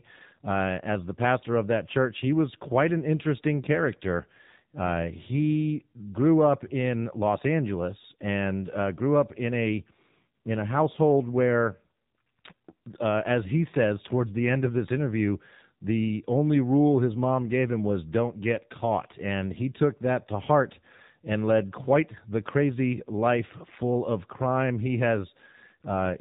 Uh, as the pastor of that church, he was quite an interesting character. Uh, he grew up in Los Angeles and grew up in a in a household where uh, as he says towards the end of this interview, the only rule his mom gave him was don't get caught. And he took that to heart and led quite the crazy life full of crime. He has uh,